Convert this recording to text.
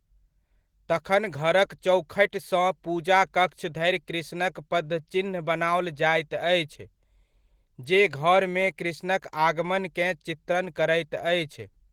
तखन घरक चौखटिसँ पूजा कक्ष धरि कृष्णक पदचिह्न बनाओल जाइत अछि, जे घरमे कृष्णक आगमनकेँ चित्रण करैत अछि।